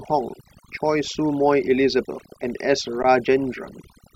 Hong Choy Su Moi Elizabeth and S Rajendran